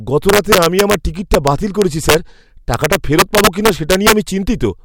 গতরাতে আমি আমার টিকিটটা বাতিল করেছি, স্যার। টাকাটা ফেরত পাবো কিনা সেটা নিয়ে আমি চিন্তিত।